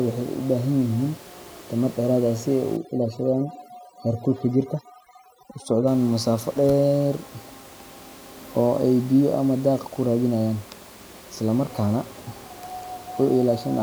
waxay u baahan yihiin tamar dheeraad ah si ay u ilaashadaan heerkulka jirka, u socdaan masaafo dheer oo ay biyo ama daaq ku raadiyaan, isla markaana u ilaashadaan